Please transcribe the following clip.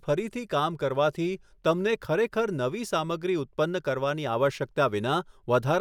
ફરીથી કામ કરવાથી તમને ખરેખર નવી સામગ્રી ઉત્પન્ન કરવાની આવશ્યકતા વિના વધારાની